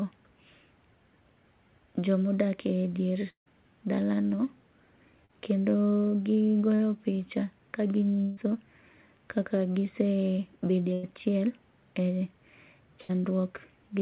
joma odakie e dier dalano, kendo gigoyo picha kaginyiso kaka gisebedie achiel e chandruok gi